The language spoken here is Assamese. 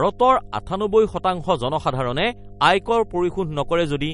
ভাৰতৰ ৯৮% জনসাধাৰণে আয়কৰ পৰিশোধ নকৰে যদি